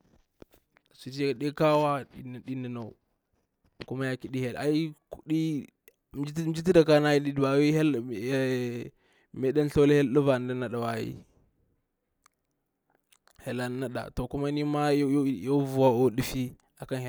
aɗi nura wa mji ta da ƙarari bawai hyel a'a maya na tadinana hyel thaku, ɗuvawa, hyel an na koma, yakwa vu akwa ɗiti abar hyel